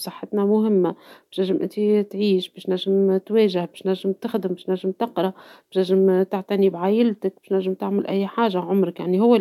وصحتنا مهمة ، باش تنجم انتي تعيش باش تنجم تواجه ، باش تنجم تخدم ،باش تنجم تقرى ، باش تنجم تعتني بعايلتك ، تنجم تعمل أي حاجة ، عمرك يعني هو لي